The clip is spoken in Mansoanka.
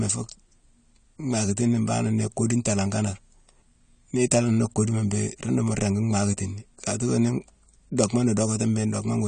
ifuu mahankatini mbaanangh né: kodu ntalanne kanar. Ni italane no koduma mbé, runa mu ringi mhankatini. Katu woo ni dockma nu dockati mbééghine, dockma ngo